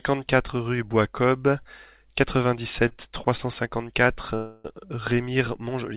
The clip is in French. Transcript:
cinquante-quatre rue Bois Kobe, quatre-vingt-dix-sept, trois cent cinquante-quatre, Remire-Montjoly